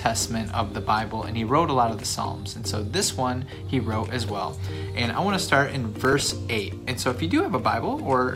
Testament of the Bible, and he wrote a lot of the Psalms. And so this one he wrote as well. And I want to start in verse 8. And so if you do have a Bible or